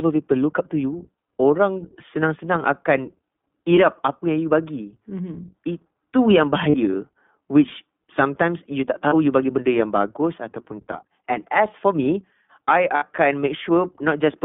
people look up to you, orang senang-senang akan irap apa yang you bagi. Mm-hmm. Itu yang bahaya. Which sometimes you tak tahu you bagi benda yang bagus ataupun tak. And as for me, I akan make sure not just